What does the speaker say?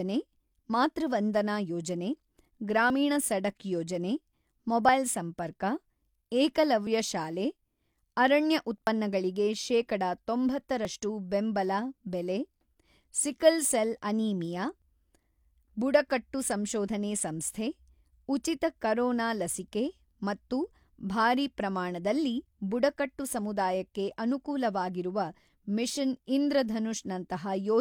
ಮಾತೃವಂದನಾ ಯೋಜನೆ, ಗ್ರಾಮೀಣ ಸಡಕ್ ಯೋಜನೆ, ಮೊಬೈಲ್ ಸಂಪರ್ಕ, ಏಕಲವ್ಯ ಶಾಲೆ, ಅರಣ್ಯ ಉತ್ಪನ್ನಗಳಿಗೆ ಶೇಕಡ ೯೦ರಷ್ಷು ಬೆಂಬಲ ಬೆಲೆ, ಸಿಕಲ್ ಸೆಲ್ ಅನೀಮಿಯ, ಬುಡಕಟ್ಟು ಸಂಶೋಧನೆ ಸಂಸ್ಧೆ, ಉಚಿತ ಕರೋನ ಲಸಿಕೆ ಮತ್ತು ಭಾರಿ ಪ್ರಮಾಣದಲ್ಲಿ ಬುಡಕಟ್ಟು ಸಮುದಾಯಕ್ಕೆ ಅನುಕೂಲವಾಗಿರುವ ಮಿಷನ್ ಇಂದ್ರಧನುಷ್ ನಂತಹ